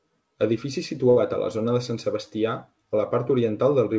Edifici situat a la zona de Sant Sebastià, a la part oriental del